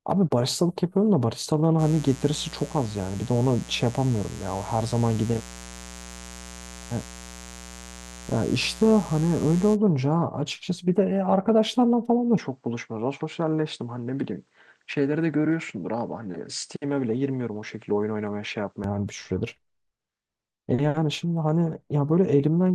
Abi baristalık yapıyorum da baristalığın hani getirisi çok az yani. Bir de ona şey yapamıyorum ya. o Her zaman gidemiyorum. Ya işte hani öyle olunca açıkçası bir de e, arkadaşlarla falan da çok buluşmuyoruz. Az sosyalleştim hani ne bileyim. Şeyleri de görüyorsundur abi hani Steam'e bile girmiyorum o şekilde oyun oynamaya şey yapmaya hani bir süredir. E yani şimdi hani ya böyle elimden